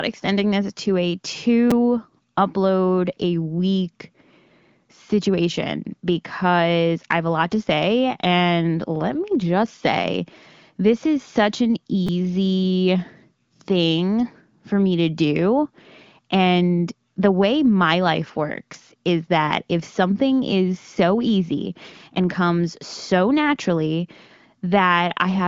extending this to a two upload a week situation because I have a lot to say. And let me just say, this is such an easy thing for me to do. And the way my life works is that if something is so easy and comes so naturally that I have